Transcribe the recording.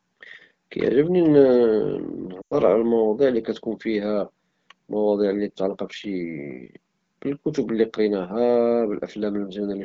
كيعجبني نهدر على المواضيع لي كتكون فيها المواضيع لي كتون فيها الكتب لي قريناها والأفلام المزينة لي